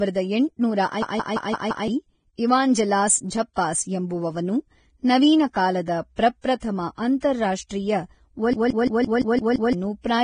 ಸಾವಿರದ ಎಂಟುನೂರ Evangelos Zappas ಎಂಬುವವನು ನವೀನಕಾಲದ ಪ್ರಪ್ರಥಮ ಅಂತರರಾಷ್ಟ್ರೀಯ